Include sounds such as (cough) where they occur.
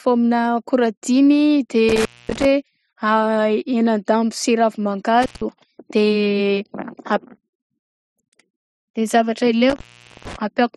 aminà akora dimy de ôhatra hoe: (hesitation) henandambo sy ravimangazo de (hesitation) a- de zavatra ilaiko ampiako